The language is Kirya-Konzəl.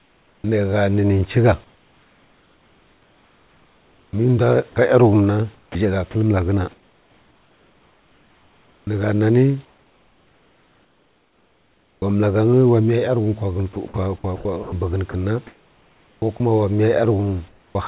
nə gha ni nə chi gha mə ndw ka yanighum na zhə kəl məlghə na nə gha, na ni wa məlugha nyi wa miya yalghum vwa ghə kwa kwa kwa mbi ghən kən na ko kuma wa miya yanghum kwa